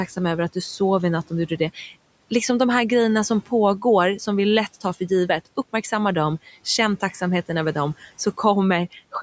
tacksam över att du sov i natt om du gjorde det liksom de här grejerna som pågår som vi lätt tar för givet, uppmärksamma dem, känn tacksamheten över dem så kommer